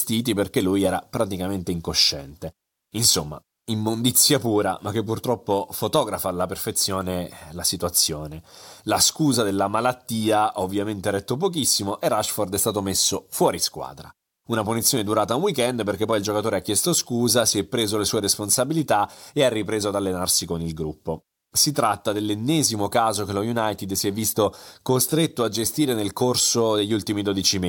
vestiti perché lui era praticamente incosciente. Insomma, immondizia pura, ma che purtroppo fotografa alla perfezione eh, la situazione. La scusa della malattia ovviamente ha retto pochissimo e Rashford è stato messo fuori squadra. Una punizione durata un weekend perché poi il giocatore ha chiesto scusa, si è preso le sue responsabilità e ha ripreso ad allenarsi con il gruppo. Si tratta dell'ennesimo caso che lo United si è visto costretto a gestire nel corso degli ultimi 12